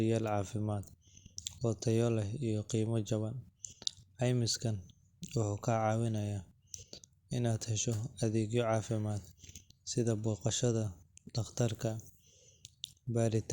daryeel caafimaad oo tayo leh iyo qiime jaban. Caymiskan wuxuu kaa caawinayaa inaad hesho adeegyo caafimaad sida booqashada dhakhtarka, baaritaanno,